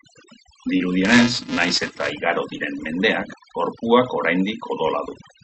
Dirudienez, nahiz eta igaro diren mendeak, gorpuak oraindik odola du.